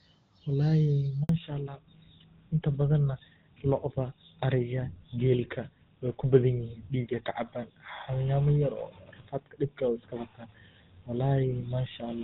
walahi manshaalax inta badan looda ariga gelka way kubadan yihin diga kacaban, hawayama yar oo dibkoda iskabata walahi manshaalax